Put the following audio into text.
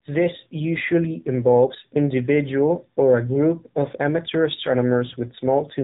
This usually involves individual or a groups of amateur astronomers with